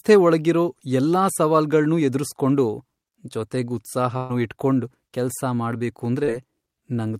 ಒಳ್ಗಿರೋ ಎಲ್ಲಾ ಸವಾಲ್ಗಳ್ನೂ ಎದ್ರುಸ್ಕೊಂಡು, ಜೊತೆಗ್ ಉತ್ಸಾಹನೂ ಇಟ್ಕೊಂಡ್ ಕೆಲ್ಸ ಮಾಡ್ಬೇಕೂಂದ್ರೆ ನಂಗ್